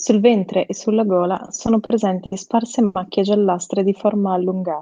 Sul ventre e sulla gola sono presenti sparse macchie giallastre di forma allungata.